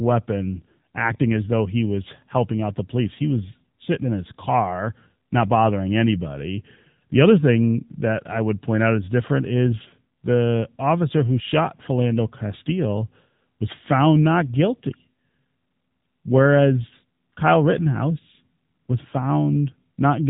weapon acting as though he was helping out the police. He was sitting in his car, not bothering anybody. The other thing that I would point out is different is the officer who shot Philando Castile was found not guilty, whereas Kyle Rittenhouse was found not